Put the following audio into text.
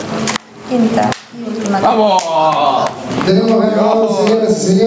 Quinta y última. ¡Vamos! Tenemos ganado, señoras y